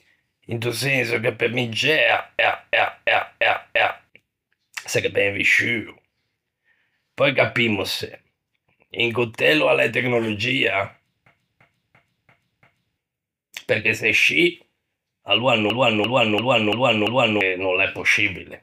into senso che pe miggiæa se gh'é ben visciuo. Pöi, capimmose: un cotello a l'é tecnologia? Perché se scì, aloa no, che no l'é poscibile: